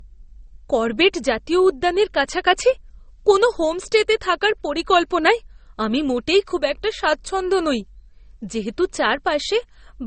Corbett জাতীয় উদ্যানের কাছাকাছি কোনো হোমস্টেতে থাকার পরিকল্পনায় আমি মোটেই খুব একটা স্বাচ্ছন্দ্য নই যেহেতু চারপাশে